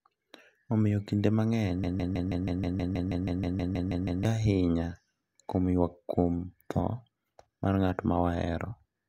omiyo kinde mang’eny, ahinya kuom ywak kuom tho mar ng’at ma wahero.